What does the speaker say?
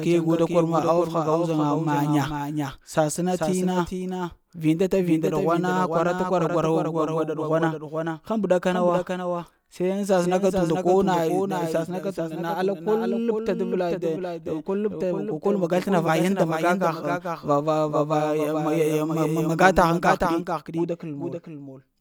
jaŋga ki, gu da kor ma, awaf naga uzhaŋa maŋya sasəna t'na. Vinda t’ vinda ɗughwana, kwara t’ kwara gwaɗa ɗughwana, həma ba ɗakana wa se ŋ sasəna ka t’ unda na. Alla kəl lapta kol maga t’ slna vi ya yanda maga kagha va-va-va ya-ya ma-ma gata haŋ kagh kdi gu da kəl mol.